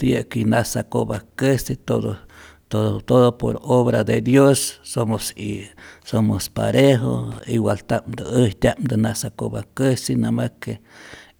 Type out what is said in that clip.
yä'ki nasakopak'käsi todo todo todo por obra de dios, somos y somos parejo, igualta'mtä äjtya'mtä nasakopak'käsi, na mas que